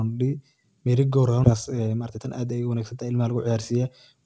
round la dihi Merry go round markaas tan aad ayay u wanagsantahay ilmaha lagu ciyaarsiiya.